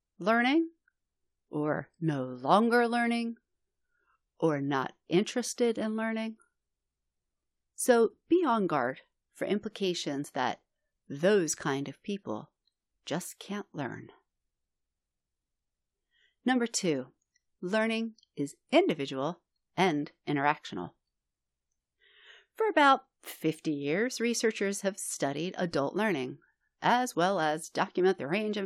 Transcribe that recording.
learning or no longer learning or not interested in learning. So be on guard for implications that those kind of people just can't learn. Number two, learning is individual and interactional. For about 50 years, researchers have studied adult learning as well as document the range and